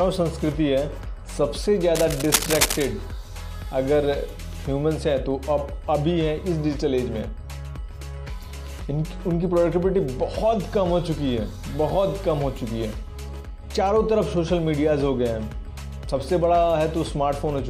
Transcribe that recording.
संस्कृति है सबसे ज़्यादा डिस्ट्रैक्टेड अगर ह्यूमन्स हैं तो अब अभी हैं इस डिजिटल एज में उनकी प्रोडक्टिविटी बहुत कम हो चुकी है बहुत कम हो चुकी है चारों तरफ सोशल मीडियाज़ हो गए हैं सबसे बड़ा है तो स्मार्टफोन हो